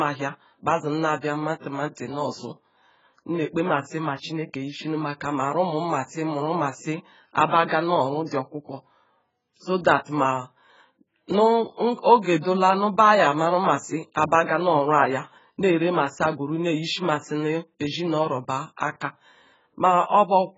ahiamahia nbah azim nah abia nmali mali noh ozu nne kpemasi chineke yishinima akah mag ruma masi a baga noh oru the okukwo so that mah nu oge dula bah ayah meru masi hebaga noh oru ayah neh ere masia gweru neh eyishimasini ezi no-oro bah akah mah obu okukwo